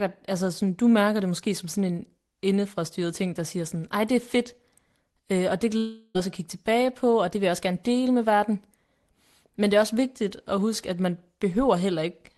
altså sådan, du mærker det måske som sådan en indefra styret ting, der siger sådan, ej, det er fedt, øh, og det glæder også kigge tilbage på, og det vil jeg også gerne dele med verden. Men det er også vigtigt at huske, at man behøver heller ikke